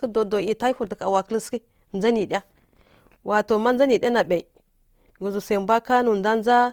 sǝghǝ daw-daw ˈyi tayifot ƙha wa kǝlǝ sǝghǝ ndza nǝ ɗya daw-daw wa to ma ndza nǝ ɗya ɓai ghǝzǝ swai mbwa ká nǝ ndwa ndza